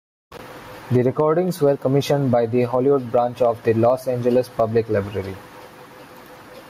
These recordings were commissioned by the Hollywood branch of the Los Angeles Public Library.